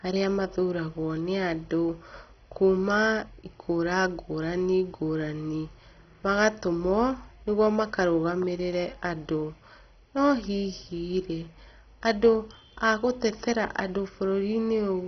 arĩa mathuragwo nĩ andũ kuuma ngũra ngũrani ngũrani magatũmwo, nĩguo makarũgamĩrĩre andũ . No hihi-rĩ, andũ agũtetera andũ bũrũri-inĩ ũyũ